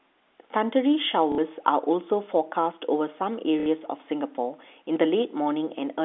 thundery showers are also forecast over some areas of Singapore in the late morning and